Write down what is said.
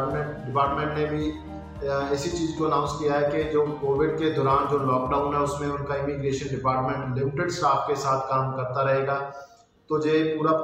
department department ने भी इसी चीज़ को अनाउंस किया है कि जो कोविड के दौरान जो लॉकडाउन है उसमें उनका इमिग्रेशन डिपार्टमेंट लिमिटेड स्टाफ के साथ काम करता रहेगा तो ये पूरा